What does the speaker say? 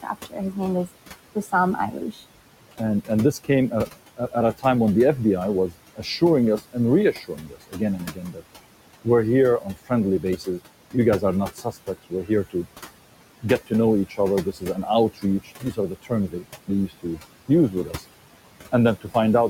chapter. His name is Hussam Ayloush. And, and this came at, at a time when the FBI was assuring us and reassuring us again and again that we're here on friendly basis. You guys are not suspects. We're here to get to know each other. This is an outreach. These are the terms they, they used to use with us. And then to find out